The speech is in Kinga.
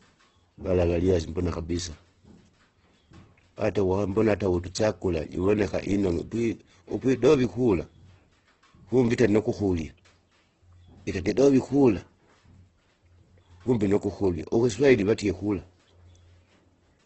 vala valyasi mbona kabisa ata uwambona ata uvutusakula jiwoneka inonu pwi- upwi be bebikula kumbe itene nukukulya, itekido vikula kumbe nukukulya ugwe swaili vatie vatie kula,